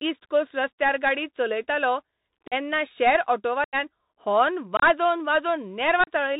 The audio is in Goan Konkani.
ईस्ट कोस्ट रस्त्यार गाडी चलयतालों तेन्ना शॅर ऑटोवाल्यान हॉर्न वाजोवन वाजोवन नॅर्वां चाळयलीं